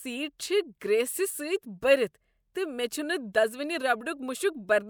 set چھ گریٖسہٕ سۭتۍ بٔرتھ تہٕ مےٚ چھنہٕ دزوٕنہ ربڑک مشک